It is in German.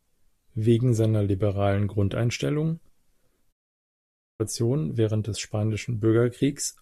Wegen seiner liberalen Grundeinstellung Situation während des Spanischen Bürgerkriegs